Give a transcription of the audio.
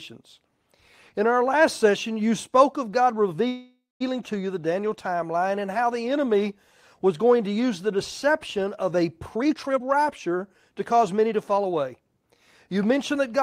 nations. In our last session, you spoke of God revealing to you the Daniel timeline and how the enemy was going to use the deception of a pre trib rapture to cause many to fall away. You mentioned that God